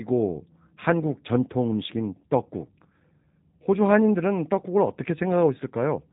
한국 전통 음식인 떡국. 호주 한인들은 떡국을 어떻게 생각하고 있을까요?